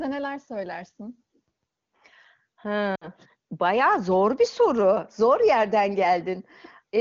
bize neler söylersin? Ha, bayağı zor bir soru. Zor yerden geldin.